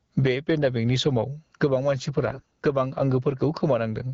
बे पेन्डेमिकनि समाव गोबां मानसिफोरा गोबां आंगोफोरखौ खोमानांदों।